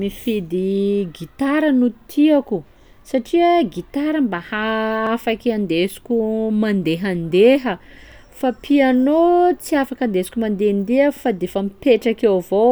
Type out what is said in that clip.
mifidy gitara no tiako satria gitara mba ha- afaky andesiko mandehandeha fa piano tsy afaka andesiko mandehandeha fa de efa mipetraka eo avao